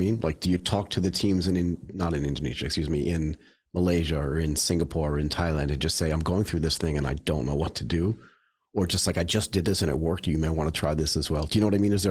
mean? Like, do you talk to the teams in, in not in Indonesia, excuse me, in Malaysia or in Singapore or in Thailand, and just say, "I'm going through this thing and I don't know what to do," or just like, "I just did this and it worked. You may want to try this as well." Do you know what I mean? Is there